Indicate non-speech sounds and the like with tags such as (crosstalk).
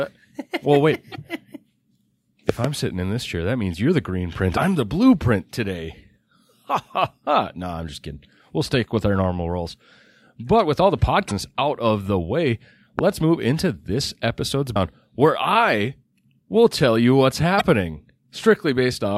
that well wait. (laughs) if I'm sitting in this chair, that means you're the green print. I'm the blueprint today. (laughs) Ha ha ha. No, I'm just kidding. We'll stick with our normal roles. But with all the podcast business out of the way, let's move into this episode's where I will tell you what's happening strictly based off